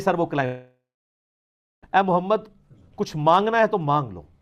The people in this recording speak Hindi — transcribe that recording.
सर वो क्लाइमेक्स ए मोहम्मद कुछ मांगना है तो मांग लो